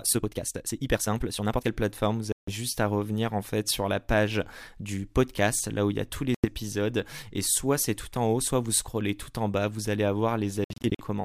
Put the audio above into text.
ce podcast. C'est hyper simple, sur n'importe quelle plateforme, vous juste à revenir en fait sur la page du podcast, là où il y a tous les épisodes, et soit c'est tout en haut, soit vous scrollez tout en bas, vous allez avoir les avis et les